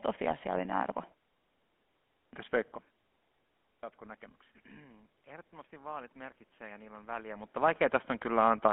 tosiasiallinen arvo. Mites Veikko? Jatko näkemyksiä? Ehdottomasti vaalit merkitsee ja niillä on väliä, mutta vaikea tästä on kyllä antaa